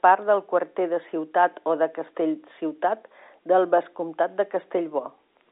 part del quarter de Ciutat o de Castellciutat del vescomtat de Castellbò.